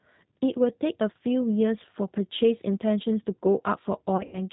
it will take a few years for purchase intentions to go up for oil and